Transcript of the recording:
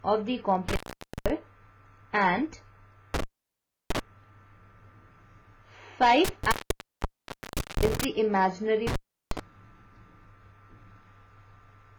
of the complex and 5 the imaginary